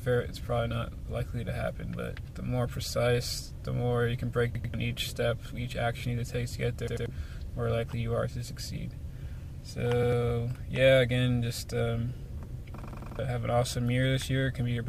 very it's probably not likely to happen. But the more precise, the more you can break down each step, each action you need to take to get there, the more likely you are to succeed. So yeah, again, just um, have a have an awesome year this year. It can be your